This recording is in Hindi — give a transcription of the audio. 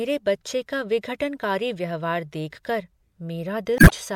मेरे बच्चे का विघटनकारी व्यवहार देख कर मेरा दिल सा